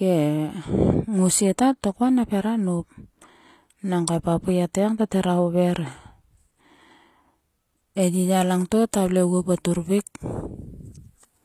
Ke ngousie ta tok va nap hera nop. Nangko e papui atgiang thera hover he. E yiya langto ta vle oguon poturvik.